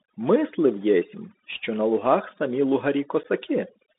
— Мислив єсмь, що на Лугах самі лугарі-косаки!